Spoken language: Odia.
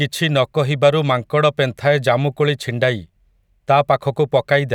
କିଛି ନ କହିବାରୁ ମାଙ୍କଡ଼ ପେନ୍ଥାଏ ଜାମୁକୋଳି ଛିଣ୍ଡାଇ, ତା ପାଖକୁ ପକାଇଦେଲା